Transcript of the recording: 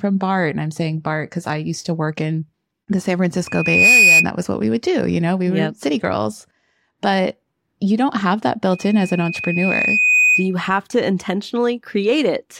from BART. And I'm saying BART because I used to work in the San Francisco Bay Area, and that was what we would do. You know, we were yep. city girls, but you don't have that built in as an entrepreneur. So you have to intentionally create it.